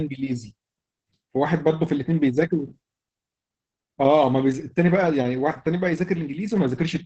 انجليزي فواحد برضه في الاثنين بيذاكر اه ما بيز... التاني بقى يعني واحد التاني بقى يذاكر الانجليزي وما يذاكرش